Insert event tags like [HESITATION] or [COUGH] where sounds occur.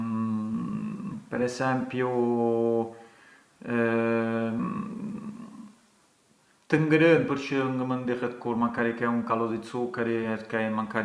per esempiu [HESITATION] të ngrënë, përçë ngë mënd dihet kurrë, makari ke un calu di zuccheri e ke makari